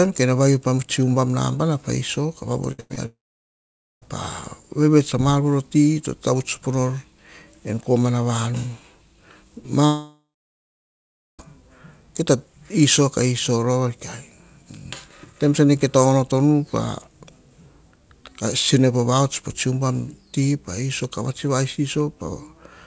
kene va yu tsi umbam nambana ka iso ka vavore me a ka vevets a mar voroti to sopo nor komana vanu, mar ka iso, ka iso, rova taim tsi kia ta onoto nu, ka sino pa va ots po tsi umbam ti ka is ka tsi va sisio, tsiako